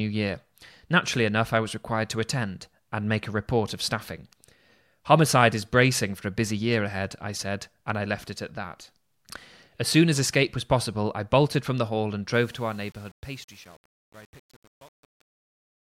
year naturally enough i was required to attend and make a report of staffing homicide is bracing for a busy year ahead i said and i left it at that as soon as escape was possible, I bolted from the hall and drove to our neighbourhood pastry shop, where I picked up a box of cannoli and,